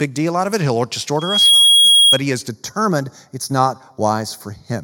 deal out of it. He'll just order a soft drink. But he is determined it's not wise for him.